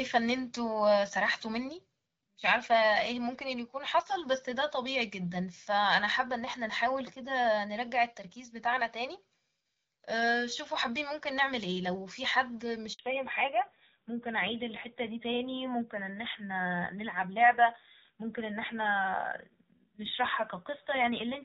شايفه إن انتو سرحتوا مني ، مش عارفه ايه ممكن إنه يكون حصل بس ده طبيعي جدا ف أنا حابه إن احنا نحاول كده نرجع التركيز بتاعنا تاني شوفوا حابين ممكن نعمل ايه! لو في حد مش فاهم حاجة ممكن أعيد الحتة دي تاني ممكن ان احنا نلعب لعبة ممكن ان احنا نشرحها كقصة ، يعني اللي